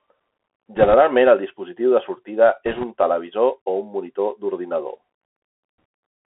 Generalment el dispositiu de sortida és un televisor o un monitor d'ordinador.